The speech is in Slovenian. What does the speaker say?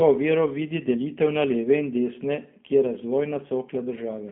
oviro vidi delitev na leve in desne, ki je razvojna cokla države.